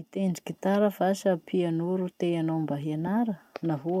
Mitendry gitara va sa piano ro teanao mba hianara? Nahoa?